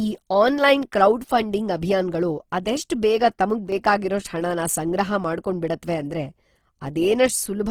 ಈ online crowdfunding ಅಭಿಯಾನ್ಗಳು ಅದೆಷ್ಟ್‌ ಬೇಗ ತಮ್ಗ್‌ ಬೇಕಾಗಿರೋಷ್ಟ್‌ ಹಣನ ಸಂಗ್ರಹ ಮಾಡ್ಕೊಂಡ್ಬಿಡತ್ವೆ ಅಂದ್ರೆ ಅದೇನಷ್ಟ್‌ ಸುಲ್ಭನಾ